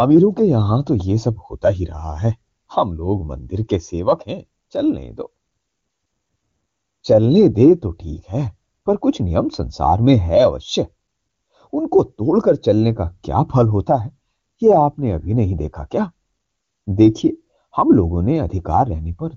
अमीरों के यहाँ तो ये सब होता ही रहा है हम लोग मंदिर के सेवक हैं चलने दो चलने दे तो ठीक है पर कुछ नियम संसार में है अवश्य उनको तोड़कर चलने का क्या फल होता है ये आपने अभी नहीं देखा क्या देखिए हम लोगों ने अधिकार रहने पर